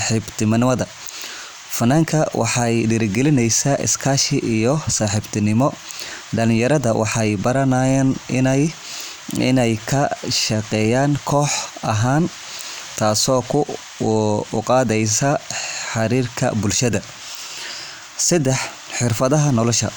Saaxiibtinimada Funaanka wuxuu dhiirrigeliyaa iskaashi iyo saaxiibtinimo. Dhallinyarada waxay baranayaan inay ka shaqeeyaan koox ahaan, taasoo kor u qaadaysa xiriirka bulshada. 3. Xirfadaha Nolosha